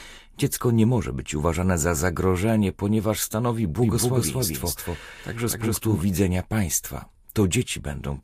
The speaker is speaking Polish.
Dziecko nie może być uważane za zagrożenie, ponieważ stanowi błogosławieństwo, także z punktu widzenia państwa. To dzieci będą